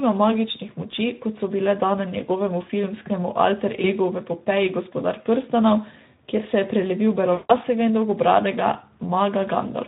nima magičnih moči, kot so bile dane njegovemu filmskemu alter egu v epopeji Gospodar prstanov, kjer se je prelevil v belolasega in dolgobradega maga Gandalfa.